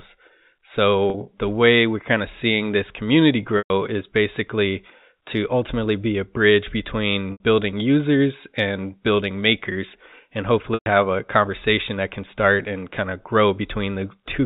So the way we're kind of seeing this community grow is basically to ultimately be a bridge between building users and building makers and hopefully have a conversation that can start and kind of grow between the two